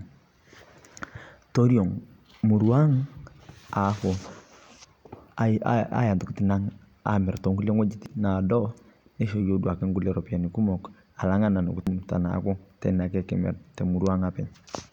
Tooriong' murua ang aaku ayaa ntokitin ang amiir to nkulee ng'ojitin naado neishoo yoo duake nkule ropiani kumook alang' taa nikituum tanaaku tenee ake kimiir te murua ang apeny'.